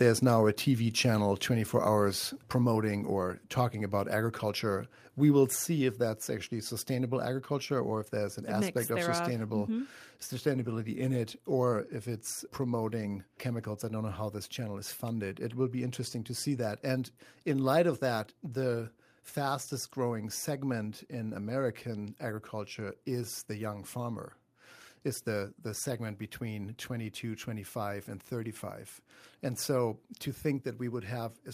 there's now a TV channel 24 hours promoting or talking about agriculture. We will see if that's actually sustainable agriculture or if there's an the aspect of sustainable mm -hmm. sustainability in it or if it's promoting chemicals. I don't know how this channel is funded. It will be interesting to see that. And in light of that, the fastest growing segment in American agriculture is the young farmer is the, the segment between 22, 25, and 35. And so to think that we would have a